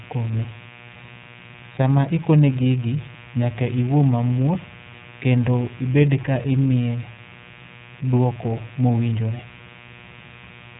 kone. Sama ikone gigi, nyaka iwuo mamuol, kendo ibed ka imiye duoko mowinjore.